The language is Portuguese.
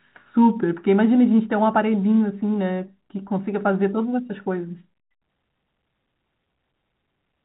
super, porque imagina a gente ter um aparelhinho assim, né, que consiga fazer todas essas coisas.